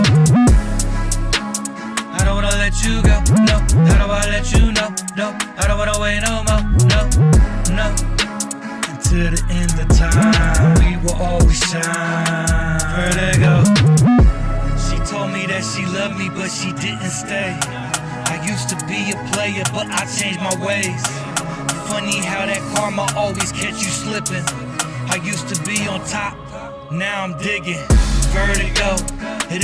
I don't wanna let you go, no. How do I let you know, no? I don't wanna wait no more, no, no. Until the end of time, we will always shine. Vertigo said she loved me, but she didn't stay. I used to be a player, but I changed my ways. Funny how that karma always catch you slipping. I used to be on top, now I'm digging. Vertigo, it